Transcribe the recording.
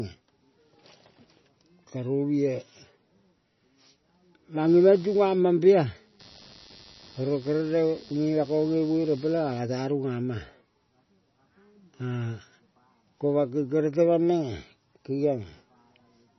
karovie mange meng tunga mampea. Oro kere rong ngema kong nge vere pelenga katea runga ma-a, a ko mamping kere temang menga kengionga